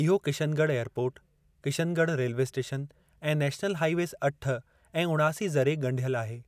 इहो Kishangarh airport, Kishangarh railway station ऐं national highways अठ ऐं उणासी ज़रिए ॻंढियल आहे।